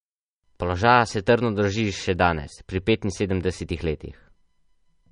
Položaja se trdno drži še danes, pri petinsedemdesetih letih.